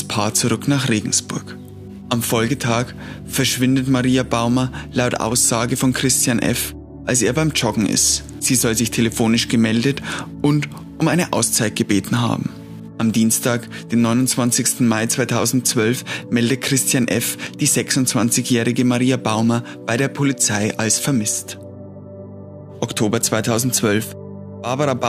Paar zurück nach Regensburg. Am Folgetag verschwindet Maria Baumer laut Aussage von Christian F., als er beim Joggen ist. Sie soll sich telefonisch gemeldet und um eine Auszeit gebeten haben. Am Dienstag, den 29. Mai 2012, meldet Christian F. die 26-jährige Maria Baumer bei der Polizei als vermisst. Oktober 2012. Barbara